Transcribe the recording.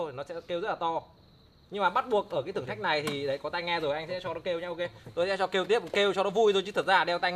thôi nó sẽ kêu rất là to nhưng mà bắt buộc ở cái thử thách này thì đấy có tai nghe rồi anh sẽ cho nó kêu nhá ok tôi sẽ cho kêu tiếp kêu cho nó vui thôi chứ thật ra đeo tai